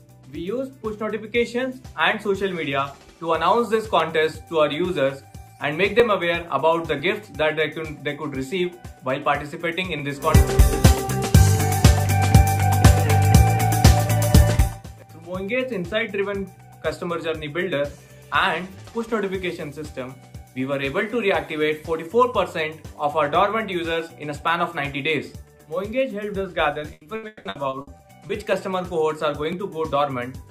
We use push notifications and social media to announce this contest to our users and make them aware about the gifts that they could, they could receive while participating in this contest. Through MoEngage's insight-driven customer journey builder and push notification system, we were able to reactivate 44% of our dormant users in a span of 90 days. Moengage helped us gather information about which customer cohorts are going to go dormant